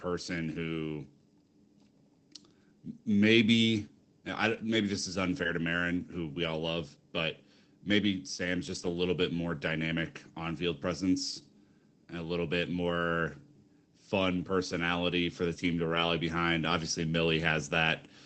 person who maybe I, maybe this is unfair to Maren, who we all love, but maybe Sam's just a little bit more dynamic on-field presence and a little bit more fun personality for the team to rally behind. Obviously, Millie has that